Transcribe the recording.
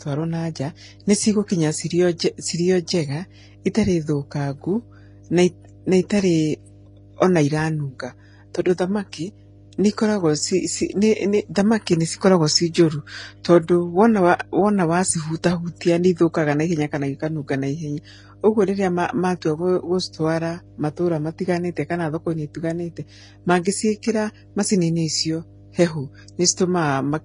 na nja, nĩ cigũkinya cirĩ o cirĩ o njega, itarĩ thũkangu, na na itarĩ ona iranunga. Tondũ thamaki, nĩ ikoragwo ci nĩ nĩ thamaki nĩ cikoragwo ci njũru. Tondũ, wona wona wacihutahutia nĩ ithũkaga naihenya kana ikanunga naihenya. Ũguo rĩrĩa matua gũcitwara matũũra matiganĩte kana thoko-inĩ itiganĩte, mangĩcikĩra macini-inĩ icio hehu, nĩ citũmaga